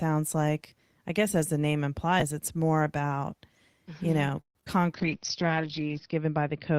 sounds like I guess as the name implies it's more about mm-hmm. you know concrete strategies given by the